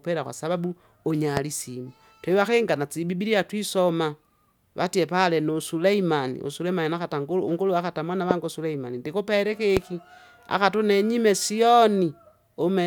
kwasababu, unyalisina, twivakinga nasibibilia twisoma, watie pale nu- Suleimani u- Suleimani nakata nguru unguru akata mwana vangu Suleimani ndikupele ikeki, akati ine inyime syoni, umele